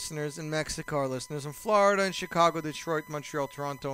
listeners in Mexico, our listeners in Florida, in Chicago, Detroit, Montreal, Toronto, and